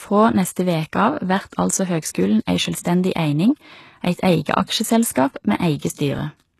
Frå neste veke av vert altså høgskulen ei sjølvstendig eining, eit eige aksjeselskap med eige styre.